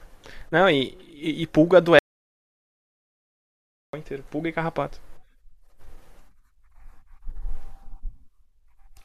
Não, e, e, e pulga adoece inteiro. Pulga e carrapato.